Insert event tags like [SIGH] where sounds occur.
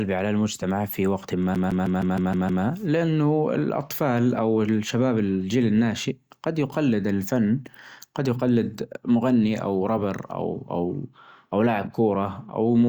المجتمع [HESITATION] يعلم الناس يقدرون الجمال، ويزرع فيهم الإحساس، سواء كان شعر، رسم، أو حتى أغاني. يفتح عيونهم على قظايا المجتمع ويخليهم يفكرون بحلول [HESITATION] غير كذا، الفن يجمع الناس،